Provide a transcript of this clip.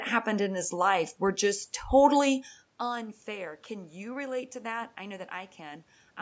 happened in his life were just totally unfair. Can you relate to that? I know that I can.